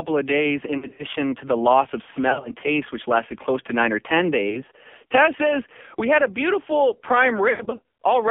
couple of days, in addition to the loss of smell and taste, which lasted close to nine or 10 days. Taz says, We had a beautiful prime rib all